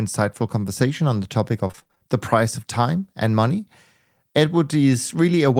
insightful conversation on the topic of the price of time and money. Edward is really a